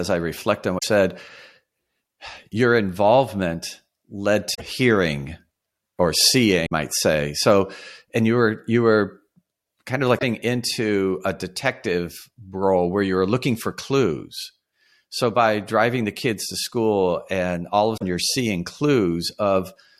as i reflect on what said your involvement led hearing or seeing might say so and you were you were kind of like into a detective role where you were looking for clues so by driving the kids to school and all of you're seeing clues of